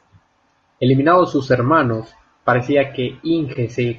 Eliminados sus hermanos, parecía que Inge se